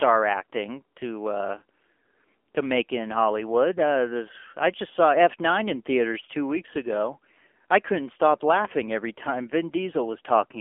star acting to. Uh, to make in Hollywood. Uh, I just saw F9 in theaters two weeks ago. I couldn't stop laughing every time Vin Diesel was talking